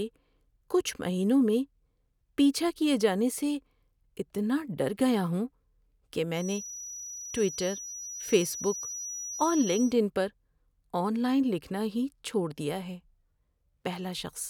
کچھ مہینوں میں پیچھا کیے جانے سے اتنا ڈر گیا ہوں کہ میں نے ٹویٹر، فیس بک اور لنکڈ ان پر آن لائن لکھنا ہی چھوڑ دیا ہے۔ (پہلا شخص)